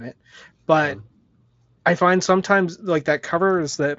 it. But I find sometimes like that cover is the